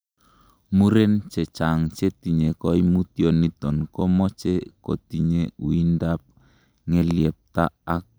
Muren chechang' chetinye koimutioniton komoche kotinye uindab ng'eleyepta ak